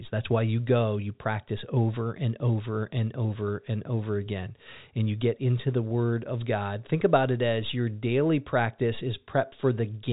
That's why you go, you practice over and over and over and over again, and you get into the Word of God. Think about it as your daily practice is prep for the